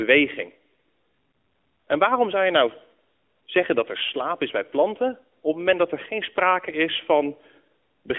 beweging. En waarom zou je nou zeggen dat er slaap is bij planten op het moment dat er geen sprake is van